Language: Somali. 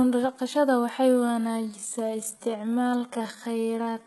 daqashada waxay wanaajisaa isticmaalka kheyraadka